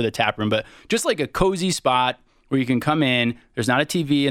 the tap room. But just like a cozy spot where you can come in. There's not a TV